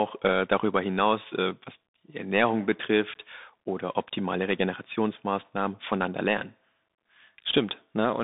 auch äh, darüber hinaus, äh, was die Ernährung betrifft oder optimale Regenerationsmaßnahmen, voneinander lernen. Stimmt. Ne?